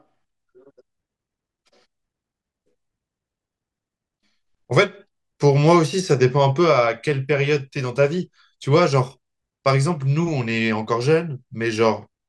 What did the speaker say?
En fait, pour moi aussi, ça dépend un peu à quelle période tu es dans ta vie. Tu vois, genre, par exemple, nous, on est encore jeunes, mais genre,